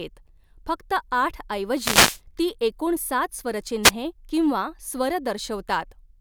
फक्त आठऐवजी ती एकूण सात स्वरचिन्हे किंवा 'स्वर' दर्शवतात.